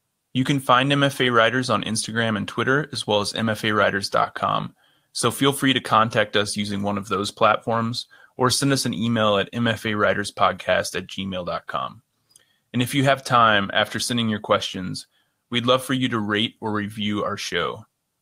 You can find MFA Writers on Instagram and Twitter, as well as MFAWriters.com. So feel free to contact us using one of those platforms or send us an email at MFAWritersPodcast at gmail.com. And if you have time after sending your questions, we'd love for you to rate or review our show.